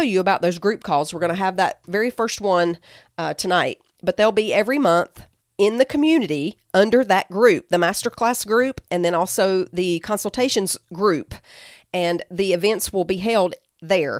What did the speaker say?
you about those group calls. We're going to have that very first one uh, tonight, but they'll be every month in the community under that group, the masterclass group, and then also the consultations group. And the events will be held there